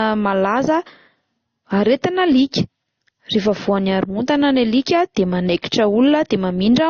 malaza aretin'alika, rehefa voan'ny haromontana ny alika de manaikitra olona de mamindra